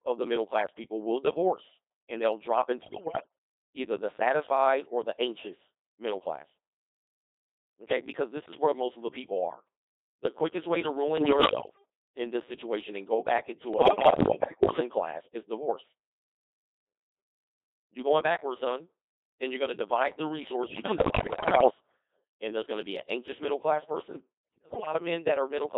of the middle class people will divorce and they'll drop into the what? Either the satisfied or the anxious middle class. Okay, because this is where most of the people are. The quickest way to ruin yourself in this situation and go back into a uh, go backwards in class is divorce. You're going backwards, son, and you're going to divide the resources. You're going to divide the house, and there's going to be an anxious middle class person, there's a lot of men that are middle